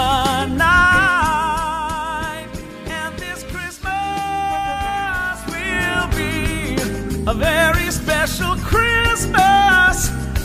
special Christmas.